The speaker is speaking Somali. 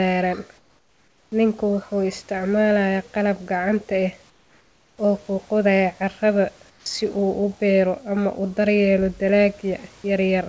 laaran. Ninku wuxuu isticmaalaya qalab gacanta ah oo kuu qoday carrada si uu u beero ama u daryeelo dileekya yaryar